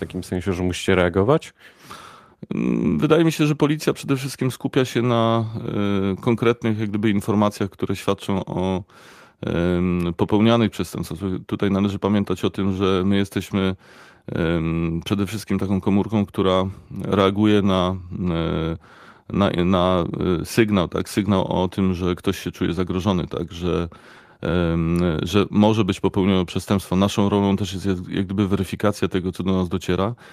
takim sensie, że musicie reagować? Mm, wydaje mi się, że policja przede wszystkim skupia się na konkretnych jak gdyby informacjach, które świadczą o popełnianych przestępstw. Tutaj należy pamiętać o tym, że my jesteśmy przede wszystkim taką komórką, która reaguje na e, na, na, e, sygnał, tak? Sygnał o tym, że ktoś się czuje zagrożony, tak? Że, że może być popełnione przestępstwo. Naszą rolą też jest jak gdyby weryfikacja tego, co do nas dociera